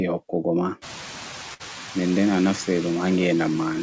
hokkugo ma nɗen nɗen a naftiri ɗum ha nɗegam ma